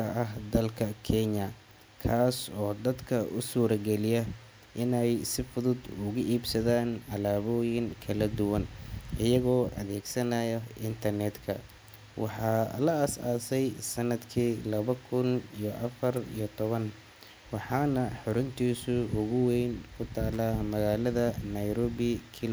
ah dalka Kenya, kaas oo dadka u suurageliya inay si fudud uga iibsadaan alaabooyin kala duwan iyaga oo adeegsanaya internet-ka. Waxaa la aasaasay sanadkii laba kun iyo afar iyo toban, waxaana xaruntiisa ugu weyn ku taallaa magaalada Nairobi.